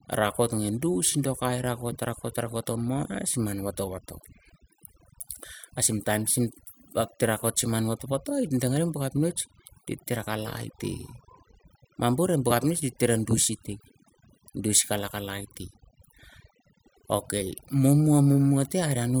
dus, doh kai rakot rakot rakot mur rah sim mahn coohtoh woh toh. ah capmist, eah yeh rah cah lai teh, mam burr buh